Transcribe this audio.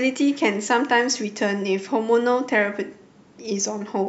fertility can sometimes return if hormonal therapy is on hold